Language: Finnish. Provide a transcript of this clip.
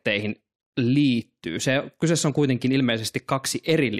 liittyy? Se, kyseessä on kuitenkin ilmeisesti kaksi erillistä